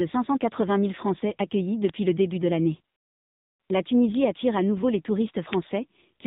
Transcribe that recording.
580 000 Français accueillis depuis le début de l'année. La Tunisie attire à nouveau les touristes français, qui